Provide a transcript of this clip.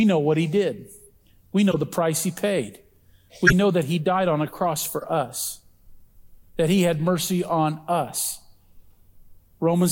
know what he did. We know the price he paid. We know that he died on a cross for us, that he had mercy on us. Romans